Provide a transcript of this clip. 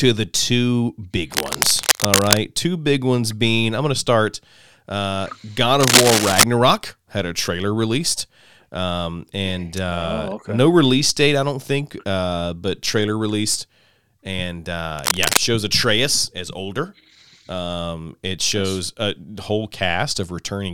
to the two big ones. All right, two big ones being I'm going to start uh, God of War Ragnarok had a trailer released. Um, and uh, oh, okay. no release date, I don't think, uh, but trailer released. And uh, yeah, shows Atreus as older. Um, it shows a whole cast of returning